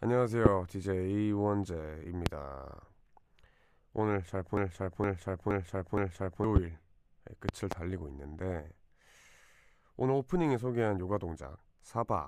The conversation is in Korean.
안녕하세요. DJ 우원재입니다. 오늘 잘 일요일 끝을 달리고 있는데 오늘 오프닝에 소개한 요가 동작 사바